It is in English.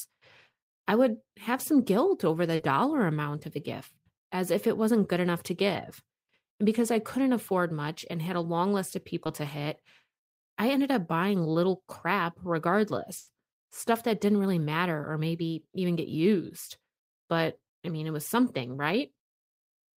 I would have some guilt over the dollar amount of a gift, as if it wasn't good enough to give because I couldn't afford much and had a long list of people to hit, I ended up buying little crap regardless stuff that didn't really matter or maybe even get used. But I mean, it was something, right?